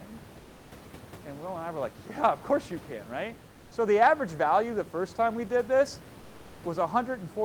And Will and I were like, yeah, of course you can, right? So the average value the first time we did this was $140